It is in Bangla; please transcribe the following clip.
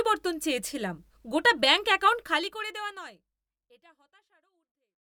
পরিবর্তন চেয়েছিলাম, গোটা ব্যাঙ্ক অ্যাকাউন্ট খালি করে দেওয়া নয়! এটা হতাশারও ঊর্ধ্বে।